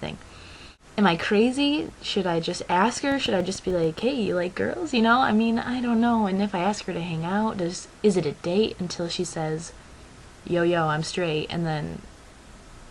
am I crazy? Should I just ask her? Should I just be like, hey, you like girls? You know, I mean, I don't know. And if I ask her to hang out, does, is it a date until she says, yo, yo, I'm straight? And then